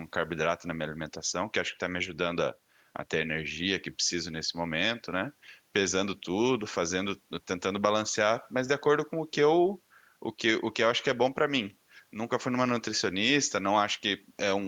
carboidrato na minha alimentação, que acho que tá me ajudando a, a ter a energia que preciso nesse momento, né? Pesando tudo, fazendo, tentando balancear, mas de acordo com o que eu, o que, o que eu acho que é bom pra mim. Nunca fui numa nutricionista, não acho que é